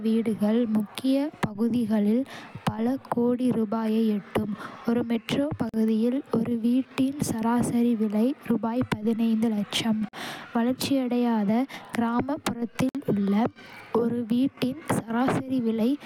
வீடுகள் முக்கிய பகுதிகளில் பல கோடி ரூபாயை எட்டும்.ஒரு மெட்ரோ பகுதியில் ஒரு வீட்டின் சராசரி விலை ரூ. லட்சம்.வளர்ச்சியடையாத கிராமப்புறத்தில் உள்ள ஒரு வீட்டின் சராசரி விலை